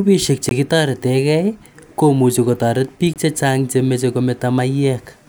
grupishek chekitareti ge komuchi kotareti piik che chang' che mache kometa maiyek.